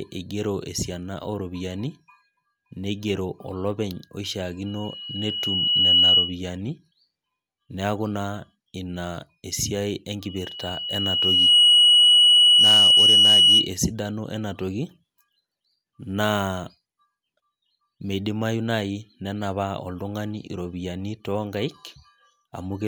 eigero esiana o iropiani neigero olopeny oishaakino netum nena ropiani, neaku naa ina esiai enkipirta ena toki. Naa ore naaji esidano ena toki, naa meidimayu naaji nenapaa oltung'ani iropiani toonkaik, amu